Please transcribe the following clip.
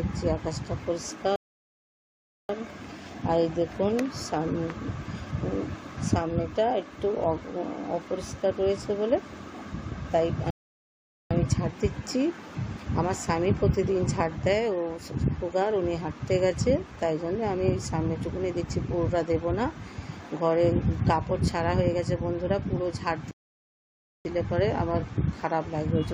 দেখছি আকাশটা পরিষ্কার আর এই দেখুন সামনে সামনেটা একটু অপরিষ্কার রয়েছে বলে তাই আমি ছাড় দিচ্ছি আমার স্বামী প্রতিদিন ঝাড় দেয় ও সুগার উনি হাঁটতে গেছে তাই জন্য আমি সামনেটুকুনি দিচ্ছি পুরোটা দেবো না ঘরে কাপড় ছাড়া হয়ে গেছে বন্ধুরা পুরো ঝাড় দিলে পরে আমার খারাপ লাগবে ওই